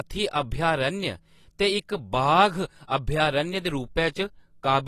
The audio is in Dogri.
हाथी अभयारण्य ते इक बाघ अभयारण्य दे रूपै च